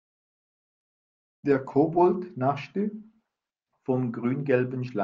Der Kobold naschte vom grüngelben